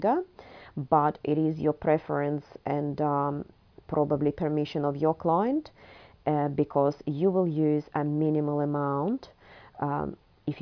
but it is your preference and um, probably permission of your client uh, because you will use a minimal amount um, if